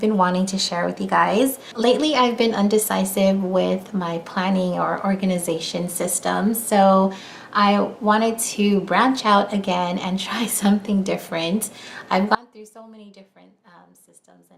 been wanting to share with you guys. Lately, I've been undecisive with my planning or organization system. So I wanted to branch out again and try something different. I've gone and